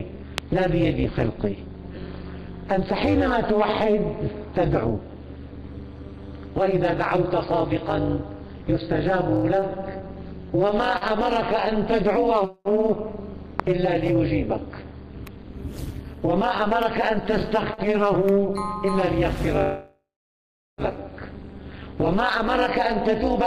لا بيد خلقي أنت حينما توحد تدعو وإذا دعوت صادقا يستجاب لك وما أمرك أن تدعوه إلا ليجيبك وما أمرك أن تستغفره إلا ليغفر لك وما أمرك أن تتوب